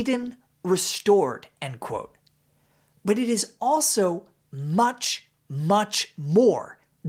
Eden restored, end quote. But it is also much, much more